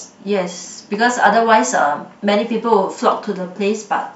yes because otherwise many people will flock to the place but